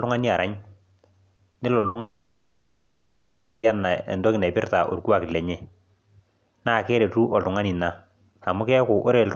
oltung'ani arany naa keretu oltung'ani ina amu ore